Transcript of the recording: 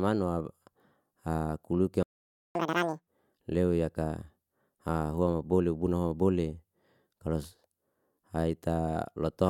namanu aba a kuluk kamradarani lewi layaka a huan bolu bunho bole kalo haita lotom